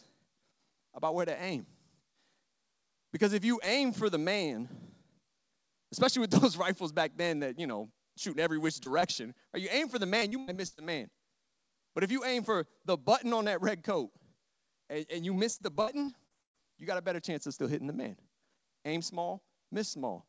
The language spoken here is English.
about where to aim. Because if you aim for the man, especially with those rifles back then that, you know, shooting every which direction, or you aim for the man, you might miss the man. But if you aim for the button on that red coat and, and you miss the button, you got a better chance of still hitting the man. Aim small, miss small.